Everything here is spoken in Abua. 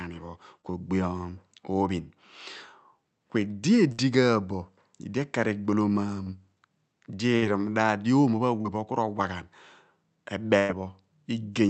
ko gbi ophin ku idi ghan bo idi ekar egbolomam di erol mudaadi oomo awe pho ku rowa ghan. Ebel pho igeny